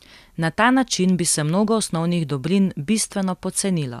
Na ta način bi se mnogo osnovnih dobrin bistveno pocenilo.